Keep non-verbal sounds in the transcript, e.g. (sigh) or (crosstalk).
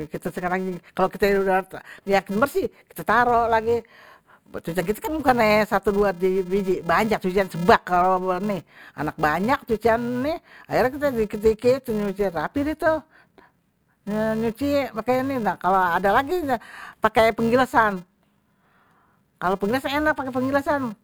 kite sikat lagi, kao kite udah yakin bersih kite taro lagi, cucian kit kan bukan satu dua biji banyak cucian se bak kalo ini anak banyak cucian ni, akhirnye kite dikit dikit nyuci rapi deh tuh (hesitation) nyuci pake ini, adalagi pake penggilesan, kalo penggilesan enak penggilesan